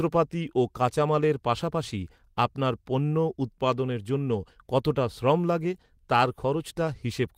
যন্ত্রপাতি ও কাঁচামালের পাশাপাশি আপনার পণ্য উৎপাদনের জন্য কতটা শ্রম লাগে, তার খরচটা হিসেব